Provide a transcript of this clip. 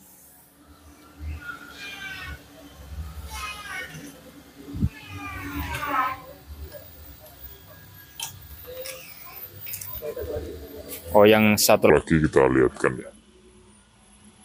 Oh yang satu lagi kita lihatkan ya